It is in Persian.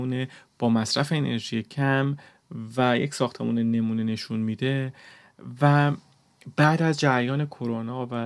با مصرف انرژی کم و یک ساختمون نمونه نشون میده و بعد از جریان کرونا و